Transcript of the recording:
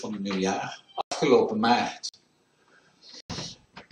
van het nieuwjaar, afgelopen maart